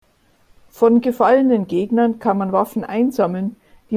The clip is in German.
Von gefallenen Gegnern kann man Waffen einsammeln, die